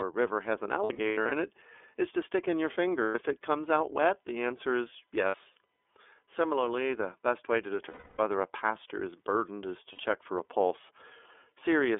or river has an alligator in it is to stick in your finger. If it comes out wet, the answer is yes. Similarly, the best way to determine whether a pasture is burdened is to check for a pulse. Serious